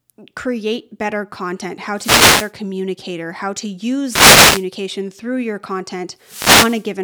create better content, how to be a better communicator, how to use that communication through your content on a given